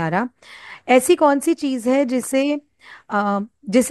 आ रहा ऐसी कौन सी चीज़ है जिसे आ, जिसे